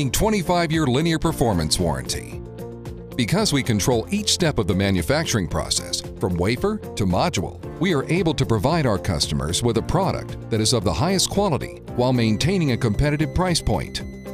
25-year linear performance warranty. Because we control each step of the manufacturing process, from wafer to module, we are able to provide our customers with a product that is of the highest quality while maintaining a competitive price point.